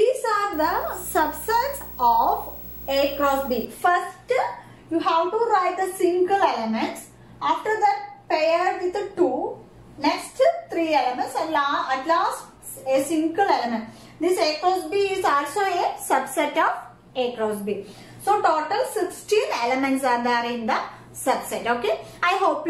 these are the subsets of a cross b first you have to write the single elements after that pair with the 2, next 3 elements and at last a single element. This A cross B is also a subset of A cross B. So total 16 elements are there in the subset okay i hope you